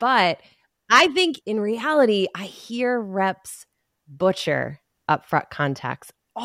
But I think in reality, I hear reps butcher upfront contacts